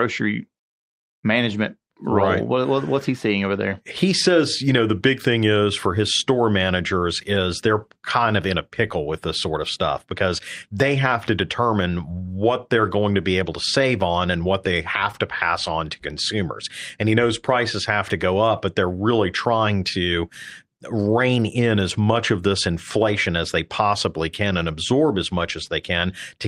grocery management role? Right. What, what's he seeing over there? He says, you know, the big thing is for his store managers is they're kind of in a pickle with this sort of stuff because they have to determine what they're going to be able to save on and what they have to pass on to consumers. And he knows prices have to go up, but they're really trying to rein in as much of this inflation as they possibly can and absorb as much as they can to